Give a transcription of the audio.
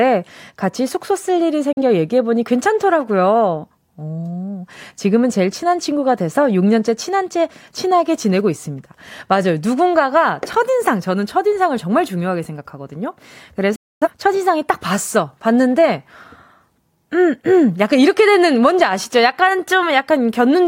같이 숙소 쓸 일이 생겨 얘기해보니 괜찮더라고요. 오, 지금은 제일 친한 친구가 돼서 6년째 친한째 친하게 지내고 있습니다. 맞아요. 누군가가 첫인상, 저는 첫인상을 정말 중요하게 생각하거든요. 그래서 첫인상이 딱 봤어. 봤는데, 음, 음, 약간 이렇게 되는, 뭔지 아시죠? 약간 좀, 약간 곁눈질